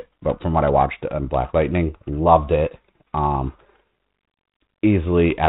But from what I watched on uh, Black Lightning, loved it. Um, easily at